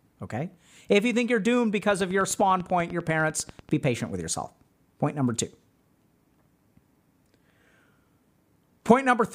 okay? If you think you're doomed because of your spawn point, your parents, be patient with yourself. Point number 2. Point number